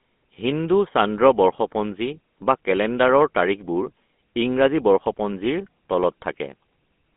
হিন্দু চান্দ্ৰ বৰ্ষপঞ্জী বা কেলেণ্ডাৰৰ তাৰিখবোৰ ইংৰাজী বৰ্ষপঞ্জীৰ তলত থাকে।